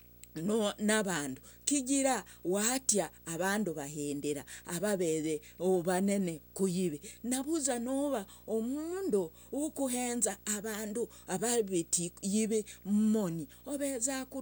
na vandu. Chigira watia avandu vahindira avaveye vanene kuive. Navuzwa nu uva mundu wukuhenza vandu vakuviti mumoni.